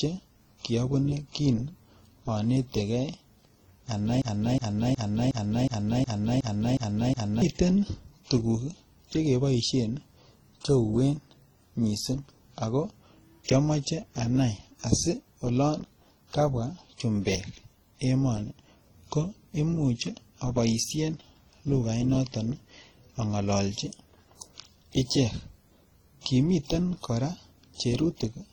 Che kiabune kin anetegei anai miten tuguk Che uueen mising' ago kiomoche anai asi olon kabwa chumbek emoni ko Imuch aboisien lukainato ang'alalchi ichek kimiten kora cherutik